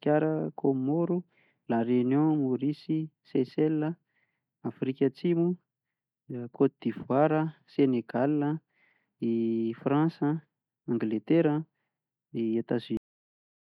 Madagasikara, Komoro, La reunion, Maorisy, Seysela, Afrika Atsimo, Gôte d'Ivoire, Senegal, i Frantsa an, Angletera an, i Etazonia,